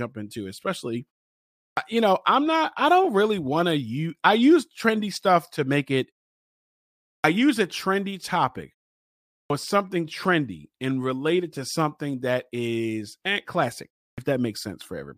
jump into, especially, uh, you know, I'm not, I don't really want to use, I use trendy stuff to make it, I use a trendy topic or something trendy and related to something that is eh, classic, if that makes sense for